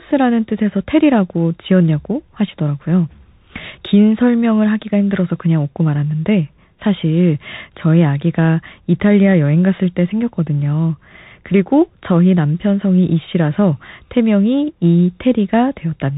테리우스라는 뜻에서 테리라고 지었냐고 하시더라고요. 긴 설명을 하기가 힘들어서 그냥 웃고 말았는데 사실 저희 아기가 이탈리아 여행 갔을 때 생겼거든요. 그리고 저희 남편 성이 이씨라서 태명이 이태리가 되었답니다.